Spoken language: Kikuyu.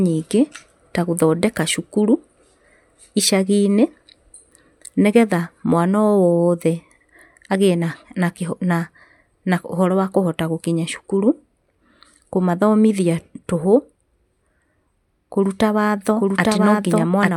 nyingĩ, ta gũthondeka cukuru, icaginĩ, nĩgetha mwana o wothe agĩe na na ũhoro wa kũhota gũkinya cukuru, kũmathomithia tũhũ, kũruta watho atĩ nonginya mwana